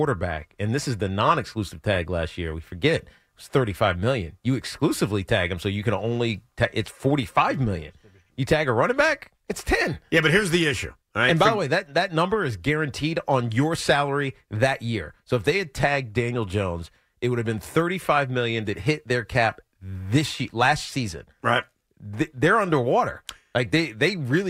quarterback, and this is the non-exclusive tag last year. We forget it was 35 million. You exclusively tag him, so you can only ta- it's 45 million. You tag a running back, it's 10. Yeah, but here's the issue. And by For- the way, that that number is guaranteed on your salary that year. So if they had tagged Daniel Jones, it would have been 35 million that hit their cap this year, last season. Right. Th- they're underwater. Like they they really